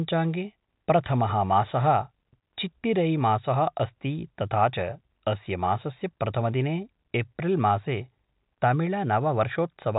प्रथमः मासः चित्तिरैमासः अस्ति तथा च अस्य मासस्य प्रथमदिने एप्रिल्मासे तमिळनववर्षोत्सवः